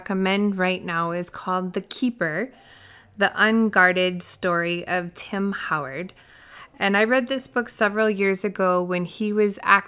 recommend right now is called The Keeper The Unguarded Story of Tim Howard. And I read this book several years ago when he was